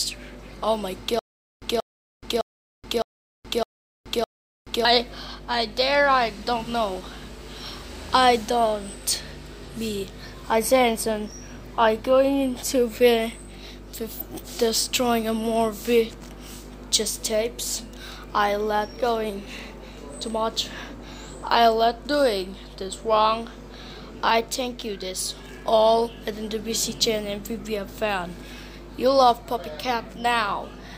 mister. Oh my I I dare I don't know. I don't be I sense and I going into the, the destroying a more bit just tapes. I let going too much. I let doing this wrong. I thank you this all at the WC channel and VBF fan. You love Puppy Cat now.